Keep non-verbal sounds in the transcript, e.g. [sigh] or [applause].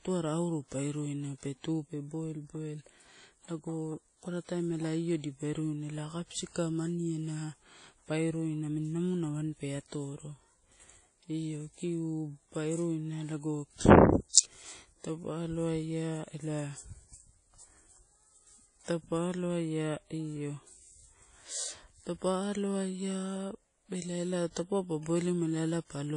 atuata auru pa iruina pe tu pe boil, boil lago paparataim elai io dipa iruina ela capsikam, aniana pa iruina namini namuna waini pe atoro. Io kiub pa iruina lago [noise] taupe aloaia ela, taupe aloaia io taupe aloaia ela ela taupe pa boilimua ela pa